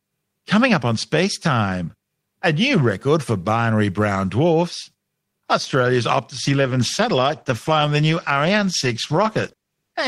Coming up on Spacetime, a new record for binary brown dwarfs, Australia's Optus 11 satellite to fly on the new Ariane 6 rocket, and